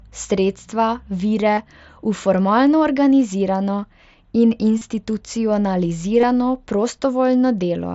sredstva, vire v formalno organizirano in institucionalizirano prostovoljno delo.